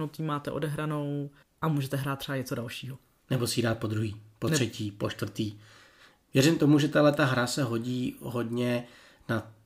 minut ji máte odehranou a můžete hrát třeba něco dalšího. Nebo si ji dát po druhý, po ne... třetí, po čtvrtý. Věřím tomu, že tahle ta hra se hodí hodně na